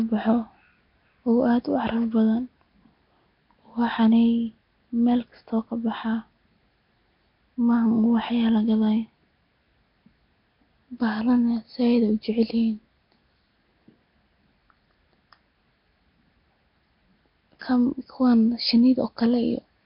kaboxo oo aad ucaraf badan, waxaney Mel kista wuu kabaxaa ma ahan uwaxya lagadaay, bahalaha na zaaid ayay ujecel yihin kuwan shinida oo kale iyo